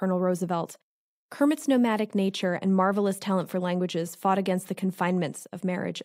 Colonel Roosevelt, Kermit's nomadic nature and marvelous talent for languages fought against the confinements of marriage